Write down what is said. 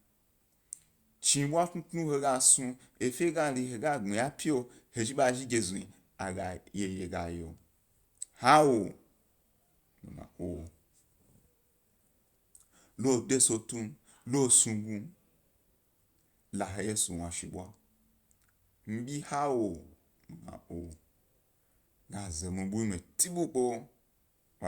chi ebwa tnutnu ndye he gas nu efe gari ha ga gnaya epyi he zhi ḃa zhi geznu yeye gay o, ha wo miga ooo. Lo de sutum, lo snu gum, la he yesu wna shi ḃwa mi bi ha wo mi gna oo, ga ze mi bu mi ti ḃukpe wo, wo ga